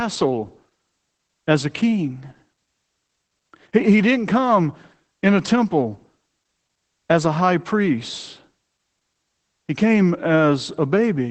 castle as a king, he, he didn't come in a temple as a high priest. He came as a baby